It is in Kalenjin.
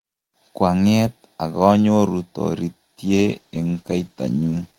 koang'et akanyoru toritye eng' kaitanyu